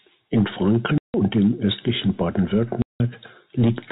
In Franken und im östlichen Baden-Württemberg liegt